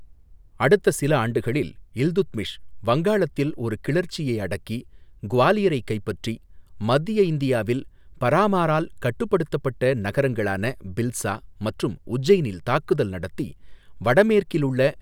அடுத்த சில ஆண்டுகளில், இல்துத்மிஷ் வங்காளத்தில் ஒரு கிளர்ச்சியை அடக்கி, குவாலியரைக் கைப்பற்றி, மத்திய இந்தியாவில் பரமாரால் கட்டுப்படுத்தப்பட்ட நகரங்களான பில்ஸா மற்றும் உஜ்ஜைனில் தாக்குதல் நடத்தி, வடமேற்கில் உள்ள